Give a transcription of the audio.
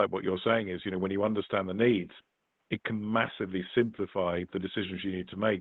like what you're saying is, you know, when you understand the needs, it can massively simplify the decisions you need to make